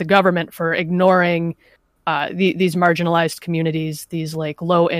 the government for ignoring uh, the, these marginalized communities, these like low